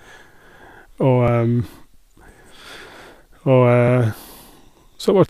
og Og så vart